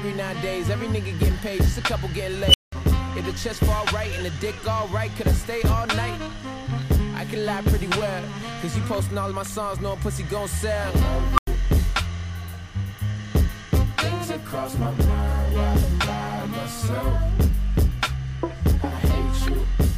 nowadays. Every nigga getting paid, just a couple getting laid. If the chest fall right and the dick all right, could I stay all night? I can lie pretty well, cause you posting all of my songs, knowing pussy gon' sell. Things that cross my mind while I'm by myself.